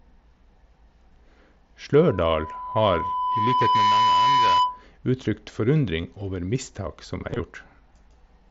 Slørdahl har, i likhet med mange andre, uttrykt forundring over mistak som er gjort.